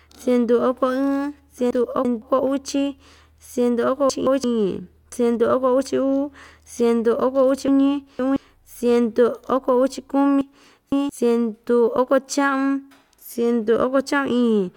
cientu oko ɨɨn, cientu oko uchi, cientu oko uchi iin, cientu oko uchi uu, cientu oko uchi uñi, cientu oko uchi kumi, cientu oko chaꞌun, cientu oko chaꞌun iin,